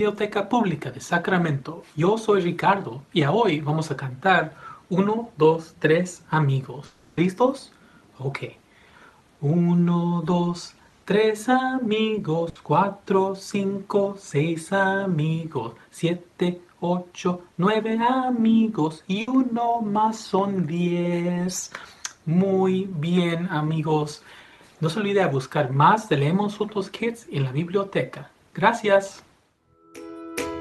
Biblioteca Pública de Sacramento. Yo soy Ricardo y hoy vamos a cantar 1, 2, 3 amigos. ¿Listos? Ok. 1, 2, 3 amigos, 4, 5, 6 amigos, 7, 8, 9 amigos y uno más son 10. Muy bien amigos. No se olvide de buscar más de Lemon Sotos Kids en la biblioteca. Gracias.